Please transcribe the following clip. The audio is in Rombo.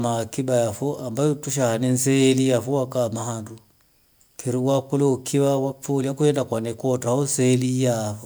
akiba yafo ambayo kweshe seti yafo wakaama handu keri wakola ukiva wakufo lea wenda ukakoota seli yafo.